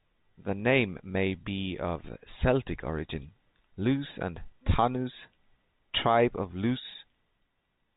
The name may be of Celtic origin: "Lus" and "Tanus", "tribe of Lus".